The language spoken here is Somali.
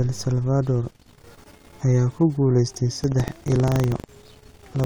El Salvador ayaa ku guuleystay sadex ila yo lawa